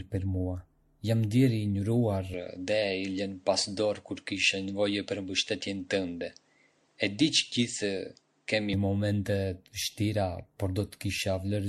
për mua... jam ndier i injoruar dhe i lënë pas dore kur kisha nevojë për mbështetjen tënde. E di që të gjithë kemi momente të vështira, por do të kisha